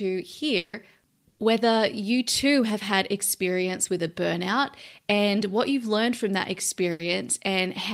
to hear whether you too have had experience with a burnout and what you've learned from that experience and